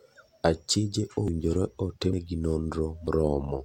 Achije owinjore otim ne gi nonro moromo.